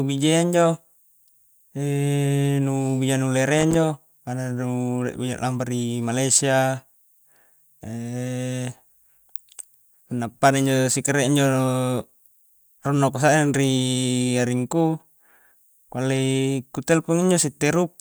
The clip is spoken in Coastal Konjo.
bijayya injo nu bija nu lerea injo rie bija lampa ri malaysia punna pada injo sikarie injo ri aringku ku allei ku telpon injo sitte